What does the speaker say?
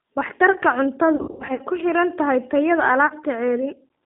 Waxtarka cuntadu waxay ku xiran tahay tayada alaabta ceeriin.